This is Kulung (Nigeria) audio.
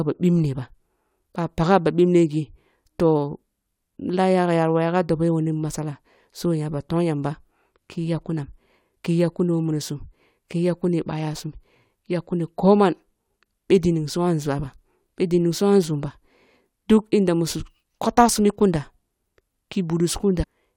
ъibne bah bah pagha ba bibne ghi toh lene ya gha rayuwa yaga ya dobe wuni masala so nya ba tong yamba ki yak kunam ki yak kwu woh muni sum ki yakkum ъah ya sum yakkun. Kou mara ъidi ningsum ah nzwa ba ъi di ningsu ah nzum ba duk inda bi su kota sum bi kunja ki budi skunda